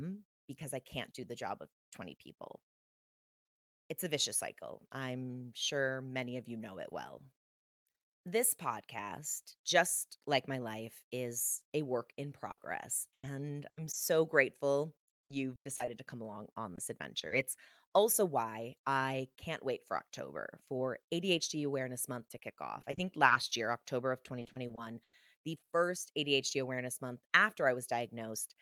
am because I can't do the job of 20 people. It's a vicious cycle. I'm sure many of you know it well. This podcast, just like my life, is a work in progress. And I'm so grateful you've decided to come along on this adventure. It's also why I can't wait for October for ADHD Awareness Month to kick off. I think last year, October of 2021, the first ADHD Awareness Month after I was diagnosed,